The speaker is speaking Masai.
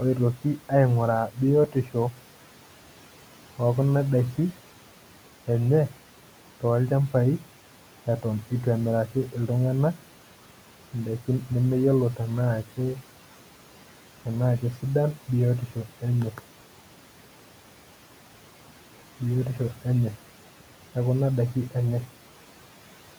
pitoki ainguraa biotisho ekuna dakini tolchamba lenye atwn itu emiraki ltunganak endaa nemeyiolo tanaa kesudia biotisho enye biotisho enye ekuna dakin enye.